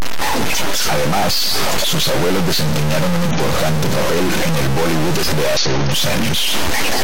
Además, sus abuelos desempeñaron un importante papel en el Bollywood de hace unos años.